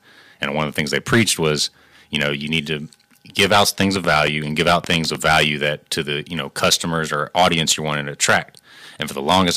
And one of the things they preached was, you know, you need to give out things of value and give out things of value that to the you know customers or audience you're wanting to attract. And for the longest,